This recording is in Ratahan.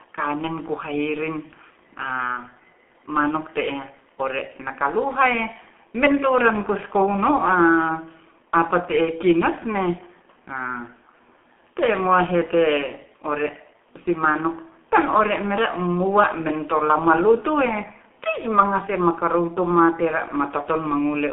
kanen kuhaerin ha manuk te'e ore nakuluhae menturon kuskouno'a apate'e kinasne a temohai hete ore' simanuk tan ore' mera'muamentolamalutu e ti mangase makaruru matera mataton mangule